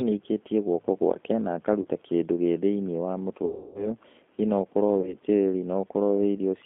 nĩ aikĩtie guoko ngwake na akaruta kĩndũ gĩ thĩiniĩ wa mũtũngi hihi no ũkorwo tĩri, kana nĩ irio